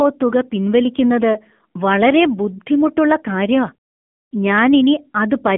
തുക പിൻവലിക്കുന്നത് വളരെ ബുദ്ധിമുട്ടുള്ള കാര്യാ. ഞാൻ ഇനി അത്